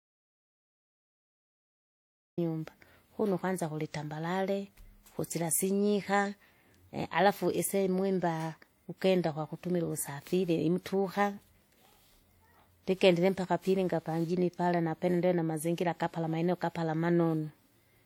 amaeneo nakunyumba, kuno kwanza kulitamabalale! kusila sinyiha halafu isemu imbaha, ukenda kwakutumila uvusafiiri imtuha, ndikendile mpaka apilinga panjini pale napene ndenamazingira akapala maeneo kapala manonu,